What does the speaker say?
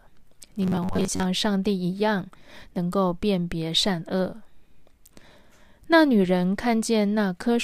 你们会像上帝一样，能够辨别善恶。那女人看见那棵